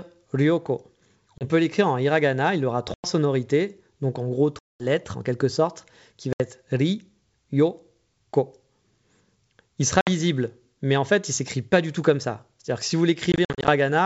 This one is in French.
ryoko. On peut l'écrire en hiragana, il aura trois sonorités, donc en gros trois lettres en quelque sorte, qui va être ri, yo, ko. Il sera lisible, mais en fait, il s'écrit pas du tout comme ça. C'est-à-dire que si vous l'écrivez en hiragana,